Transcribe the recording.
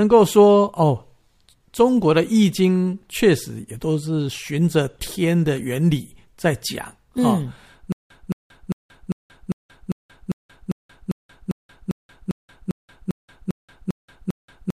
够说哦，中国的易经确实也都是循着天的原理在讲啊。